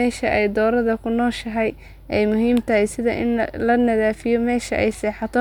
mesha doraada ee kunoshaahahay,